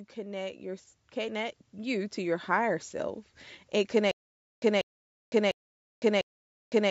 connect your connect you to your higher self. It connects